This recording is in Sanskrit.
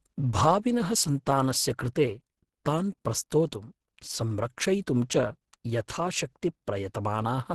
भाविनः सन्तानस्य कृते तान् प्रस्तोतुं, संरक्षयितुं च यथाशक्ति प्रयतमानाः